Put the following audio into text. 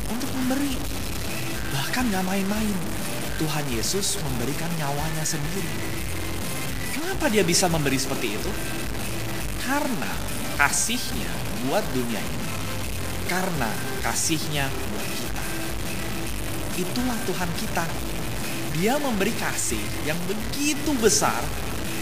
untuk memberi. Bahkan gak main-main, Tuhan Yesus memberikan nyawanya sendiri Kenapa dia bisa memberi seperti itu? Karena kasihnya buat dunia ini. Karena kasihnya buat kita. Itulah Tuhan kita. Dia memberi kasih yang begitu besar